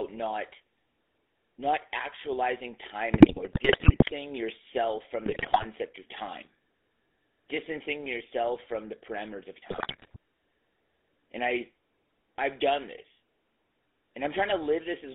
not not actualizing time anymore, distancing yourself from the concept of time, distancing yourself from the parameters of time. And I, I've done this and I'm trying to live this as